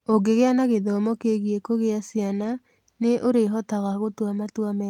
Ũngĩgĩa na gĩthomo kĩgiĩ kũgĩa ciana, nĩ ũrĩhotaga gũtua matua